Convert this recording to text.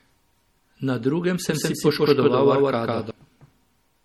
Na drugem sem si poškodoval arkado.